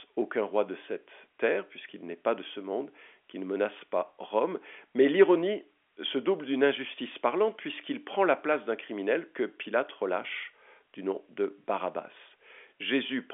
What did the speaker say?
aucun roi de cette terre, puisqu'il n'est pas de ce monde, qui ne menace pas Rome. Mais l'ironie se double d'une injustice parlante, puisqu'il prend la place d'un criminel que Pilate relâche du nom de Barabbas. Jésus